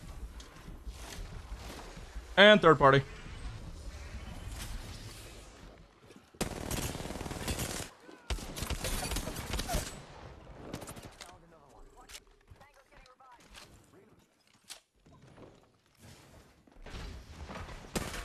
And third party.